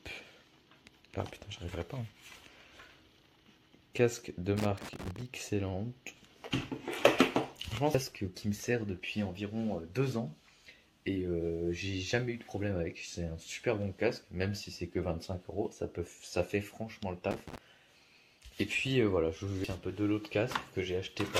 Ah putain, j'arriverai pas. Hein. Casque de marque Bixellant. Je pense casque qui me sert depuis environ euh, deux ans. Et euh, j'ai jamais eu de problème avec. C'est un super bon casque, même si c'est que 25 euros. Ça, peut, ça fait franchement le taf. Et puis voilà, je vous ai un peu de l'autre casque que j'ai acheté